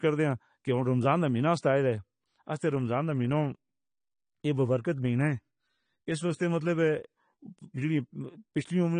تے رمضان وچ، میں ایس وجہ توں مطلب ایس